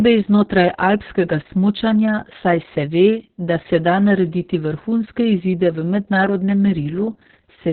znotraj alpskega smučanja, saj se ve, da se da narediti vrhunske izide v mednarodnem merilu,